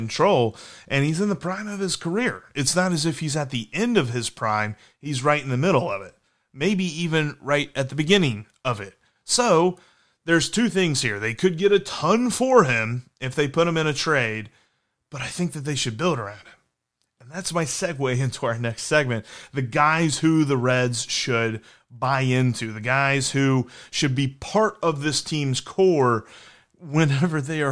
control, and he's in the prime of his career. It's not as if he's at the end of his prime, he's right in the middle of it, maybe even right at the beginning of it. So there's two things here. They could get a ton for him if they put him in a trade, but I think that they should build around him. And that's my segue into our next segment the guys who the Reds should buy into, the guys who should be part of this team's core whenever they are